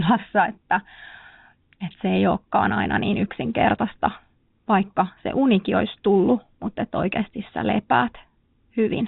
että, että se ei olekaan aina niin yksinkertaista, vaikka se unikin olisi tullut, mutta että oikeasti sä lepäät hyvin.